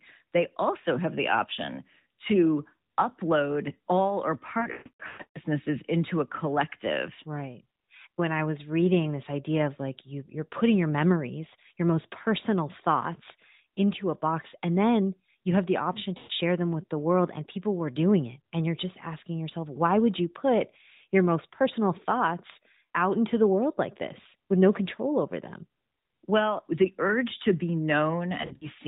They also have the option to upload all or part of their consciousnesses into a collective. Right when I was reading this idea of like you you're putting your memories, your most personal thoughts into a box and then you have the option to share them with the world and people were doing it and you're just asking yourself why would you put your most personal thoughts out into the world like this with no control over them well, the urge to be known and be